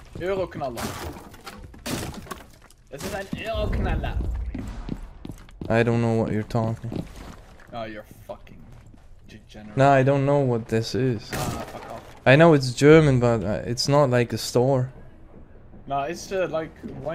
Euroknaller. Euroknaller. Oh, oh, I don't know what you're talking. Oh, you're fucking degenerate. Nah, I don't know what this is. Ah, I know it's German, but uh, it's not like a store. Nah, it's uh, like one.